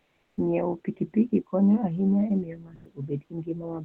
Ng'iewo pikipiki konyo ahinya e miyo ng'ato obed gi ngima